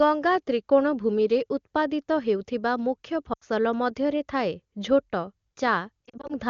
ଗଙ୍ଗା ତ୍ରିକୋଣଭୂମିରେ ଉତ୍ପାଦିତ ହେଉଥିବା ମୁଖ୍ୟ ଫସଲ ମଧ୍ୟରେ ଥାଏ ଝୋଟ, ଚା' ଏବଂ